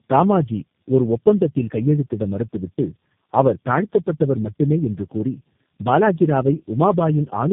தாமாஜி ஒரு ஒப்பந்தத்தில் கையெழுத்திட மறுத்துவிட்டு, அவர் தாழ்த்தப்பட்டவர் மட்டுமே என்று கூறி, பாலாஜி ராவை உமாபாயின்